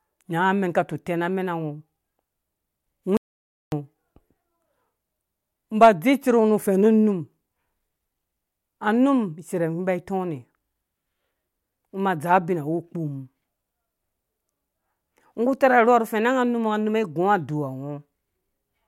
nyangu amɛn ka mena ngɔ ngɔ ngɔ ba dze itserngɔ nu fɛnu num a num tserha mi ba itɔ nɛ ma dzaa binha wu kpumum ngɔku tarh aruha nu fɛna nga num ai gũnga auwa ngɔ